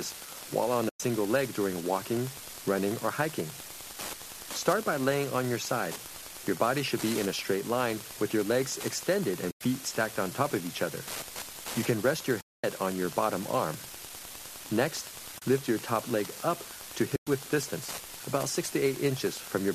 while on single leg during walking, running, or hiking. Start by laying on your side. Your body should be in a straight line with your legs extended and feet stacked on top of each other. You can rest your head on your bottom arm. Next, lift your top leg up to hip width distance about 6 to 8 inches from your